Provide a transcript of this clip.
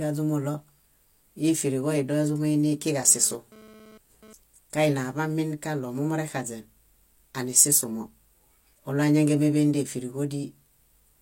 kaźumuɭo íi fíriġoi doźumuinikiġasisu kainiaḃamin kaɭo mumurexaźen, anisisumo óɭũañangemeḃe nídefirigodii.